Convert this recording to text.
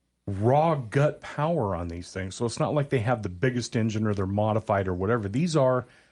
raw gut power on these things. So it's not like they have the biggest engine or they're modified or whatever. These are